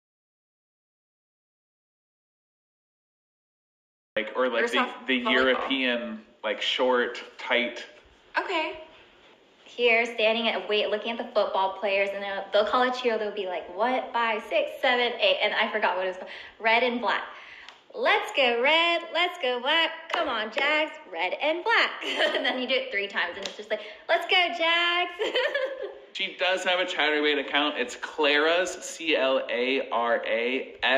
know like or like the, the European like short tight. Okay here standing at a weight looking at the football players and they'll, they'll call a cheer they'll be like what five six seven eight and i forgot what it was called. red and black let's go red let's go black come on jags red and black and then you do it three times and it's just like let's go jags she does have a Chaturbate account it's clara's c-l-a-r-a-s